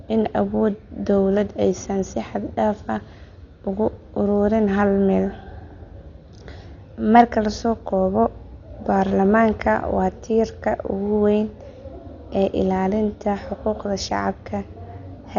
in awoodda dowladda aysan si xad dhaaf ah ugu ururin hal meel. Marka la soo koobo, baarlamaanka waa tiirka ugu weyn ee ilaalinta xuquuqda shacabka,